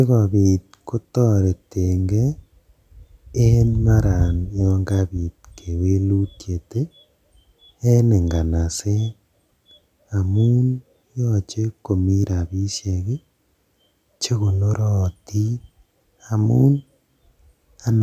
Asikobit kotoretengee en maran yon kabit kewelutiet en inganaset amun yoche komi rabishek ii chekonorotin amun